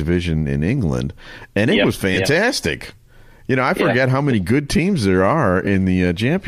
division in England. And it yep, was fantastic. Yep. You know, I forget yeah. how many good teams there are in the uh,